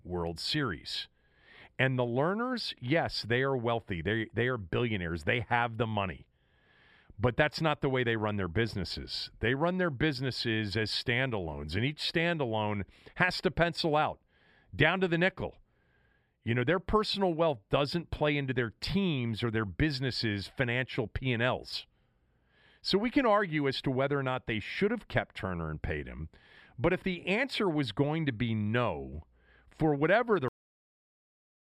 World Series. And the Lerners, yes, they are wealthy. They, they are billionaires. They have the money. But that's not the way they run their businesses. They run their businesses as standalones, and each standalone has to pencil out down to the nickel. You know, their personal wealth doesn't play into their teams or their businesses' financial P&Ls. So we can argue as to whether or not they should have kept Turner and paid him, but if the answer was going to be no, for whatever the